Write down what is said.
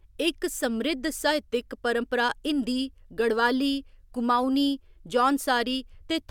इक समृद्ध साहित्यक परंपरा हिंदी, गढ़वाली, कुमाऊनी, जौनसारी ते